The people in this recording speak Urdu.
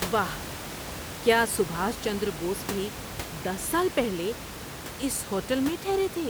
واہ! کیا سبھاش چندر بوس بھی دس سال پہلے اس ہوٹل میں ٹھہرے تھے؟